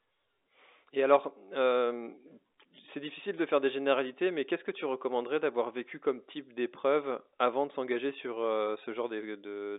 Et alors, euh, c'est difficile de faire des généralités, mais qu'est-ce que tu recommanderais d'avoir vécu comme type d'épreuve avant de s'engager sur euh, ce genre de,